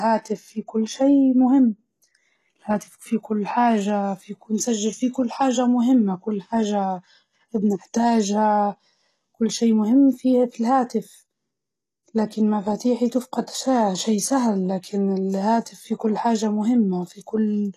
التليفون صار كل حاجة، شغلي عليه، وإتصالي بالعالم كله فيه، المفتاح نجدر ندير مفتاح تاني بسهولة، بس التليفون